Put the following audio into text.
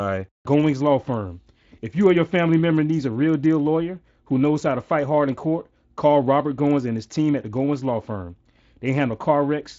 by Goings Law Firm. If you or your family member needs a real deal lawyer who knows how to fight hard in court, call Robert Goings and his team at the Goings Law Firm. They handle car wrecks,